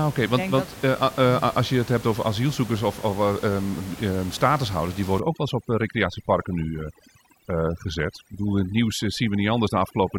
oké. want eh, eh, als je het hebt over asielzoekers of, of um, statushouders, die worden ook wel eens op recreatieparken nu gezet. Ik bedoel, in het nieuws zien we niet anders de afgelopen